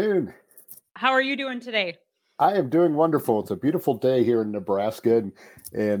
afternoon. How are you doing today? I am doing wonderful. It's a beautiful day here in Nebraska, and,